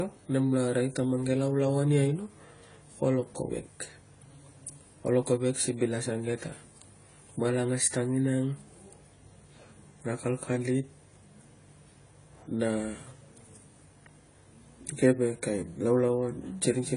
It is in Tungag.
alak, nem la arai ta mang ke laulauan i aino kolo kovek, kolo kovek si bil asuang ke ta, malangas tanginang na akalkalit na keve kain laulauan si ring si